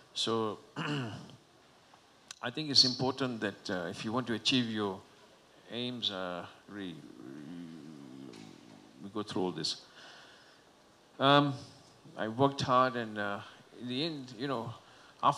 So I think it's important that uh, if you want to achieve your aims, uh, re, re, we go through all this. Um, I worked hard, and uh, in the end, you know,